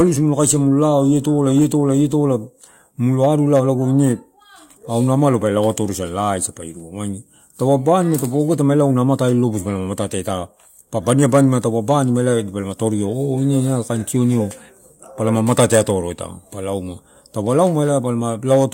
balusu tau kaisi ma lao. Ia topolai, ia topolai, ia topolai ela mulo aru lalau, auna ama amalo laa, asa pa irua, waini taupe, banima taupe ogatama ela palama, matate lolobusu matate, ita. Pa bania banima animalai dipalama torio ena fain tiuni palama matate atoro etam pa lauma taupalauma lao palama lao